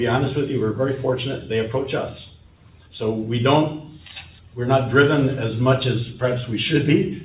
honest with you, we're very fortunate they approach us. So we don't, we're not driven as much as perhaps we should be